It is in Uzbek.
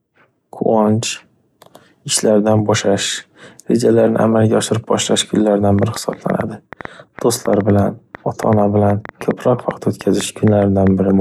Quvonch, ishlardan bo’shash, rejalarni amalga oshirib boshlash kunlardan biri hisoplanadi. Do’stlar bilan, ota-ona bilan ko’proq vaxt o’tkazish kunlardan biri